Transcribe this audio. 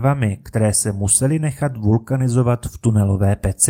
barvami, které se musely nechat vulkanizovat v tunelové peci.